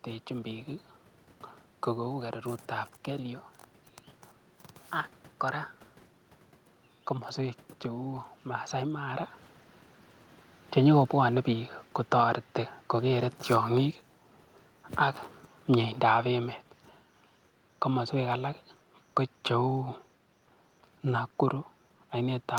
rutechin biik ko kou kererut ab Kerio ak kora komoswek cheu Maasai Mara che nyo kobwone biik kotoreti kogeere tiong'ik ak mieindab emet. Komoswek alak ko cheu Nakuru, oinetab